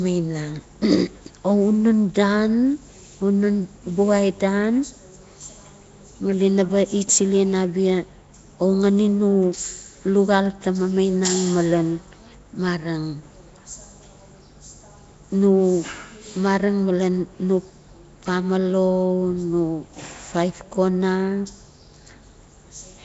mamaunang o u nun dan, u nun buxai dan ngali naba ichilen abia, o u ngani no luxal ta mamainang malen mareng no marang malan no pamalo, no paip kona,